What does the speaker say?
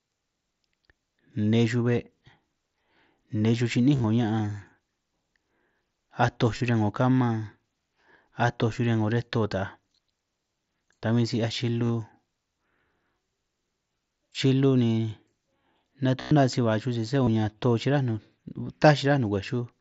nne chuj be', nne chuj chi'nïn 'ngo ña'an, atoj chuj riñan 'ngo kama, atoj chuj riñan 'ngo reto, ta'aj ta huin si 'hiaj chilu, chilu ni natuna si ba chuj si se si kuñan tto chiráj taj chiráj nungwej chuj